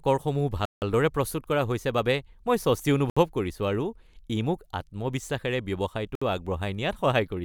কৰসমূহ ভালদৰে প্ৰস্তুত কৰা হৈছে বাবে মই স্বস্তি অনুভৱ কৰিছোঁ আৰু ই মোক আত্মবিশ্বাসেৰে ব্যৱসায়টো আগবঢ়াই নিয়াত সহায়